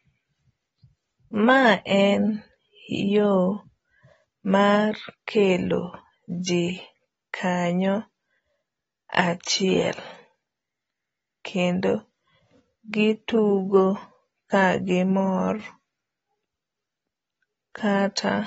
Ma en yo mar kelo ji kanyo achiel kendo gitugo kagimor kata.